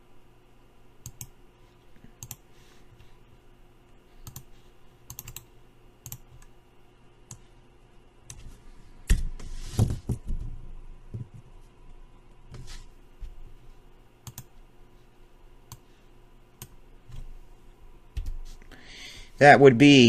That would be